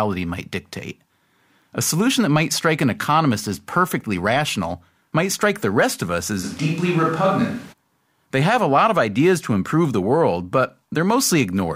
might dictate. A solution that might strike an economist as perfectly rational might strike the rest of us as deeply repugnant. They have a lot of ideas to improve the world, but they're mostly ignored.